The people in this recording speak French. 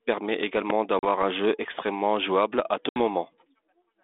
permet également d'avoir un jeu extrêmement jouable à tout moment.